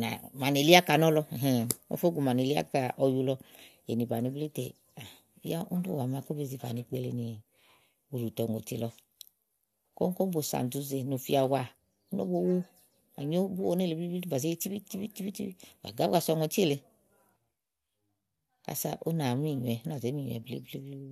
màa nèe li áka nɔ̀lɔ ówo fó gùu màa ne li áka ɔyu lɔ tè ka ù fana bàni blíí tè yá úni ɖí ùwà màaké owobe zi bàni kpelinì ùɖùtɔ̀ŋòti lɔ kóŋ kóŋ bùsànɖuzé nì ù fíáwà úni bowu bà nyò búwo nélèe blíblí bà zé ye tíbítíbítíbí, bà gá ábua so ɔŋɔtí èle kása ú nàá minyòowɛ ú nà zé minyòowɛ blíblíbĺi.